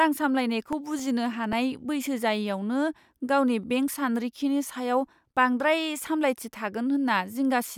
रां सामलायनायखौ बुजिनो हानाय बैसो जायैआवनो गावनि बेंक सानरिखिनि सायाव बांद्राय सामलायथि थागोन होन्ना जिंगा